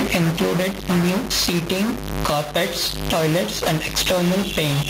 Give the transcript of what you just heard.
included new seating, carpets, toilets and external paint.